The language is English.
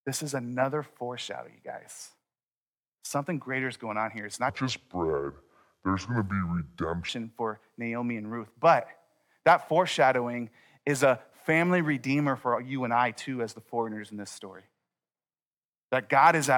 This is another foreshadow, you guys. Something greater is going on here. It's not just bread, there's going to be redemption for Naomi and Ruth. But that foreshadowing is a family redeemer for you and I, too, as the foreigners in this story. That God is at